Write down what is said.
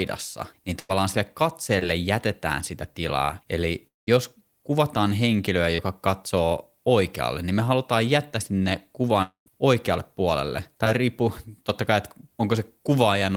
laidassa, niin tavallaan sille katseelle jätetään sitä tilaa. Eli jos kuvataan henkilöä, joka katsoo oikealle, niin me halutaan jättää sinne kuvan oikealle puolelle. Tai riippuu totta kai, että onko se kuvaajan